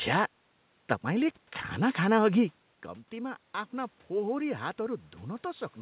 छ्या! तपाईँले खाना खानअघि कम्तीमा आफ्ना फोहोरी हातहरू धुन त सक्नुहुन्थ्यो।